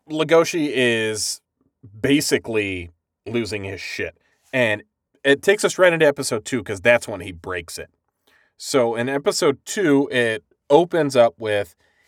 Legoshi is basically losing his shit. And it takes us right into episode 2 cuz that's when he breaks it. So in episode 2 it opens up with